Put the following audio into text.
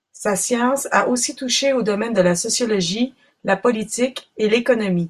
Sa science a aussi touché au domaine de la sociologie, la politique et l'économie.